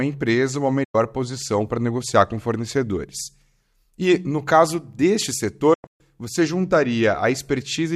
à empresa uma melhor posição para negociar com fornecedores. E, no caso deste setor, você juntaria a expertise